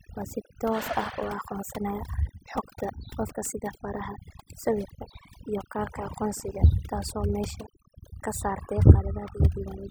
oo si toos ah u aqoonsanaya xogta qofka sida faraha, sawirka iyo kaarka aqoonsiga taasoo meesha ka saartay khaladaad iyo diiwaangelin